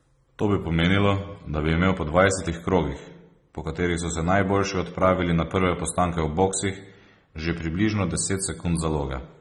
To bi pomenilo, da bi imel po dvajsetih krogih, po katerih so se najboljši odpravili na prve postanke v boksih, že približno deset sekund zaloge.